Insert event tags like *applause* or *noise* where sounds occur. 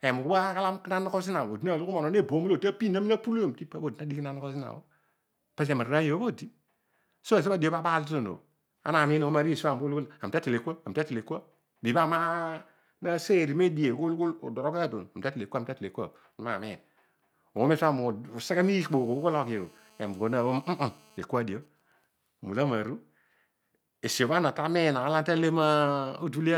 emugh obho aghalam ku na nogh zina bho na loghom onon eboom olo odi ta pinmi apuliom *unintelligible* pezo emarroiy obho odi. so ezobho adio abaal do- don o ana amiin ooma ariisiobho ana ughol ami ta tele kua. ami ta tele kua. ibha imina na seri medie akol ami ta tele kua. ami ta tele kua. oome siobho ami useghe miikpoogh o moghio emugh o na ghol uhuh ekua dio. mula maru. esiobho ana tamin aar la ana ta le mu udule